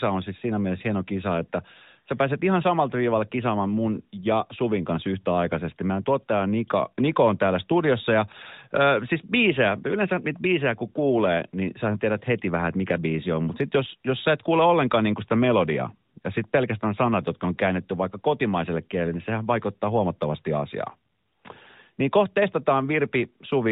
on siis siinä mielessä hieno kisa, että sä pääset ihan samalta viivalle kisaamaan mun ja Suvin kanssa yhtäaikaisesti. Meidän tuottaja Nika, Niko on täällä studiossa ja ö, siis biisejä, yleensä mit biisejä kun kuulee, niin sä tiedät heti vähän, että mikä biisi on. Mutta sitten jos, jos sä et kuule ollenkaan niin sitä melodiaa, ja sitten pelkästään sanat, jotka on käännetty vaikka kotimaiselle kielelle, niin sehän vaikuttaa huomattavasti asiaa. Niin kohta testataan Virpi, Suvi